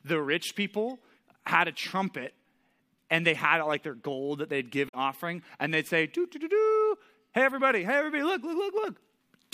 the rich people had a trumpet and they had like their gold that they'd give offering, and they'd say, doo, doo, doo, doo. hey everybody, hey everybody, look, look, look, look.